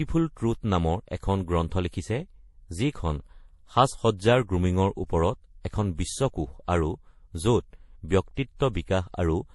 beautiful truth নামৰ এখন গ্ৰন্থ লিখিছে যি খন "সাজ-সজ্জাৰ গ্ৰুমিঙৰ ওপৰত এখন বিশ্বকোষ আৰু য’ত ব্যক্তিত্ব বিকাশ আৰু